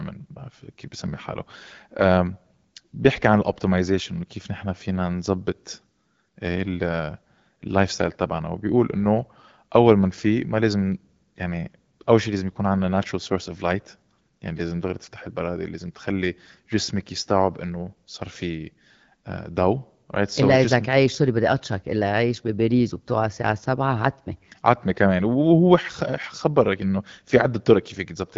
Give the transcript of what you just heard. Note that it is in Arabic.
كيف بسمي حاله بيحكي عن الاوبتمايزيشن وكيف نحن فينا نظبط آه، اللايف ستايل تبعنا وبيقول انه اول من في ما لازم يعني اول شيء لازم يكون عندنا ناتشرال سورس اوف لايت يعني لازم دغري تفتح البرادي لازم تخلي جسمك يستوعب انه صار في ضوء آه، right, so الا اذا عايش سوري بدي اقطشك الا عايش بباريس وبتوعى الساعه 7 عتمه عتمه كمان وهو خبرك انه في عده طرق كيف فيك تظبط